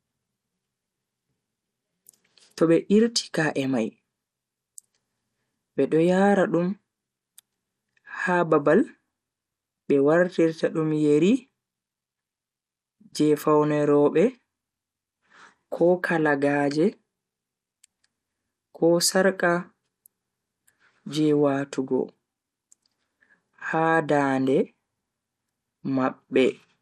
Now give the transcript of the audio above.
To be irti ka'e mai, bedo yara dum ha babal be wartirta dum yeri je faune robe ko kalagaaje, ko sarka je watugo ha dande mabbe.